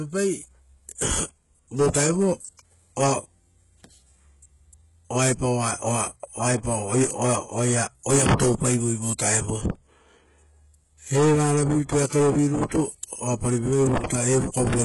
ruipapai vo vutao oa oa oa epao oaia oevu toupaivoi vo vutao. Evara virata eakoro virutu ruipapai vo vutao ia, evo kovorovi